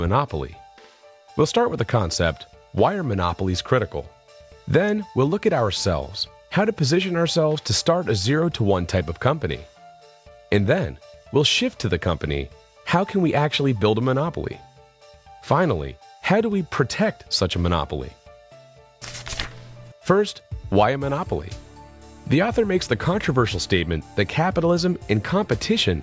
monopoly. We'll start with the concept why are monopolies critical? Then we'll look at ourselves, how to position ourselves to start a 0 to 1 type of company. And then we'll shift to the company, how can we actually build a monopoly? Finally, how do we protect such a monopoly? First, why a monopoly? The author makes the controversial statement that capitalism and competition